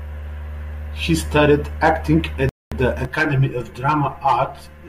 He studied acting at the Academy of Drama Art